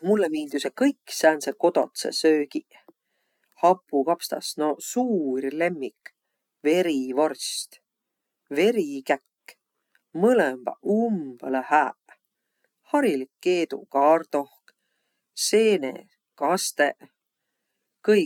mullõ miildüseq kõik sääntseq kododsõq söögiq. Hapukapstas noq suur lemmik. Verivorst, verikäkk, mõlõmbaq umbõlõ hääq. Harilik keedukardohk, seenekastõq, kõik